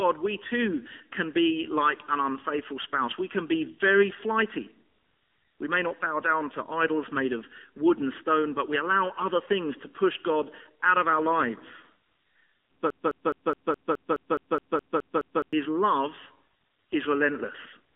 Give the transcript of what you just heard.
God, we too can be like an unfaithful spouse. We can be very flighty. We may not bow down to idols made of wood and stone, but we allow other things to push God out of our lives. But His love is relentless.